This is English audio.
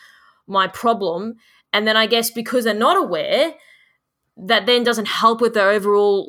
my problem. And then I guess because they're not aware, that then doesn't help with their overall